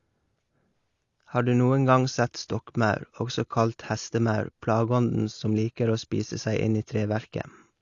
Har du noen gang sett stokkmaur, også kalt hestemaur, plageånden som liker å spise seg inn i treverket?